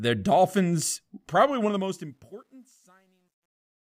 the Dolphins, probably one of the most important signings this team